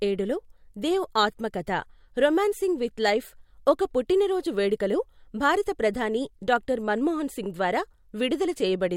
ఏడులో, దేవ్ ఆత్మకథ, romancing with life, ఒక పుట్టినరోజు వేడుకలో భారత ప్రధాని డాక్టర్ మన్మోహన్ సింగ్ ద్వారా విడుదల చేయబడింది.